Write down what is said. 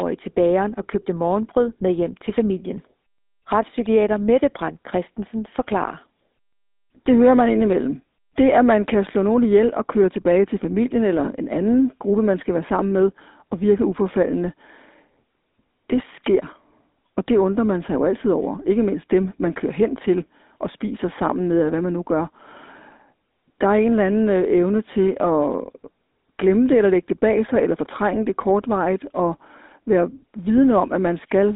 til bageren og købte morgenbrød med hjem til familien. Retspsykiater Mette Brandt Christensen forklarer. Det hører man indimellem, det, at man kan slå nogen ihjel og køre tilbage til familien eller en anden gruppe, man skal være sammen med og virke upåfaldende, det sker. Og det undrer man sig jo altid over. Ikke mindst dem, man kører hen til og spiser sammen med, eller hvad man nu gør. Der er en eller anden øh, evne til at glemme det, eller lægge det bag sig, eller fortrænge det kortvarigt, og være vidne om, at man skal